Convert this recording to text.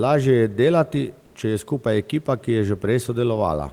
Lažje je delati, če je skupaj ekipa, ki je že prej sodelovala.